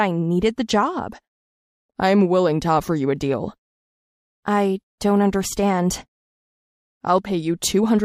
I needed the job. I'm willing to offer you a deal. I don't understand. I'll pay you